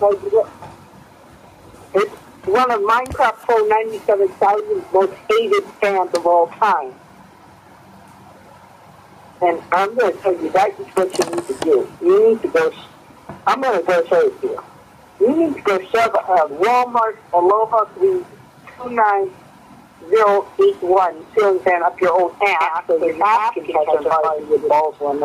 tell you what. It's one of Minecraft Pro 97,000's most hated fans of all time. And I'm going to tell you, that is what you need to do. You need to go, I'm going to go show it to you. You need to go shove a Walmart Aloha 3 29081, ceiling fan up your own ass so your ass can catch on fire so your balls will end